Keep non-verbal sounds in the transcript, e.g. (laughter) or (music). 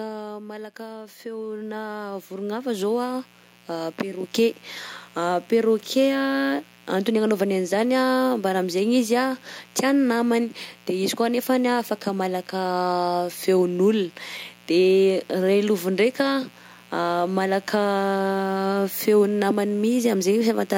malaka feonà vorogna hafa zao anh (hesitation) perroquet, (hesitation) perroquet anh, antony agnanaovany an'zany anh mbara am'zaigny izy anh tian'ny namany; de izy koa anefany afaka malaka (hesitation) feon'olona. _x000D_ De railovy ndraika (hesitation) malaka feon'ny namany mi izy amin'izay misy ahafantaran'ny